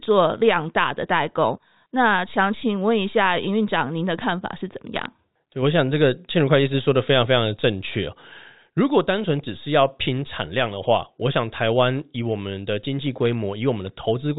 做量大的代工。那想请问一下营运长，您的看法是怎么样？对，我想这个千如会计师说的非常非常的正确如果单纯只是要拼产量的话，我想台湾以我们的经济规模、以我们的投资